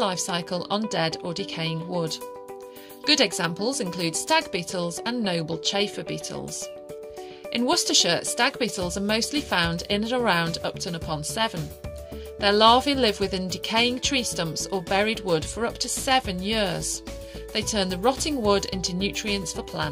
life cycle on dead or decaying wood. Good examples include stag beetles and noble chafer beetles. In Worcestershire, stag beetles are mostly found in and around Upton upon Severn. Their larvae live within decaying tree stumps or buried wood for up to seven years. They turn the rotting wood into nutrients for